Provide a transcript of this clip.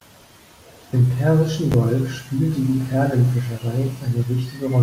Im Persischen Golf spielte die Perlenfischerei eine wichtige Rolle.